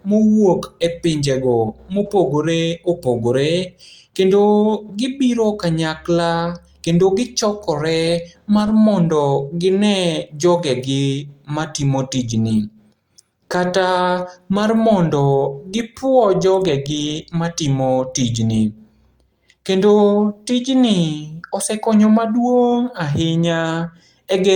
mowuok e pinjego mopogore opogore. Kendo gibiro kanyakla kendo gichokore mar mondo ginee jogegi matimo tijni. Kata mar mondo gipuo jogegi matimo tijni. Kendo tijni osekonyo maduong' ahinya e